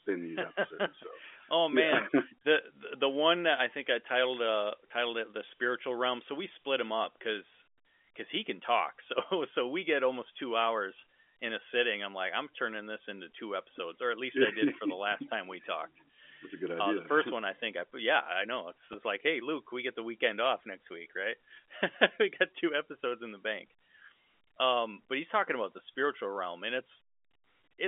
spin these episodes. So. oh man, the the one that I think I titled uh titled it the spiritual realm. So we split him up because because he can talk. So so we get almost two hours in a sitting. I'm like I'm turning this into two episodes, or at least I did for the last time we talked. That's a good uh, idea. Uh, the first one I think I yeah I know it's just like hey Luke we get the weekend off next week right? we got two episodes in the bank. Um, but he's talking about the spiritual realm, and it's